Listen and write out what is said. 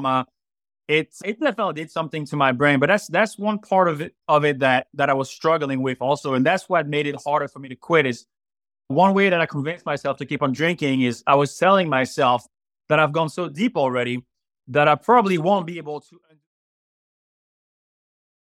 trauma, it it definitely did something to my brain. But that's that's one part of it of it that that I was struggling with also, and that's what made it harder for me to quit. Is one way that I convinced myself to keep on drinking is I was telling myself that I've gone so deep already that I probably won't be able to undo the damage, so I might as well keep going.